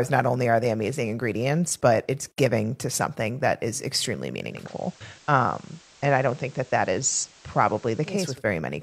not only are they amazing ingredients, but it's giving to something that is extremely meaningful. Um, and I don't think that that is probably the case with very many